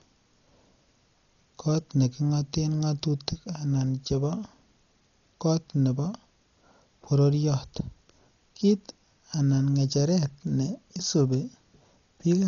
kandoikab neking'aten ng'atutik anan chebo kotot nebo bororiet anan ng'echeret nebo